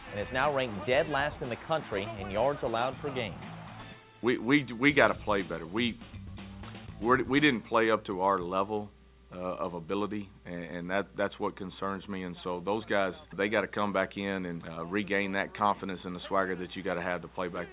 and is now ranked dead last in the country in yards allowed per game. We, we, we got to play better. We, we're, we did not play up to our level uh, of ability, and, and, that, that's what concerns me. And so those guys, they got to come back in and uh, regain that confidence and the swagger that you got to have to play back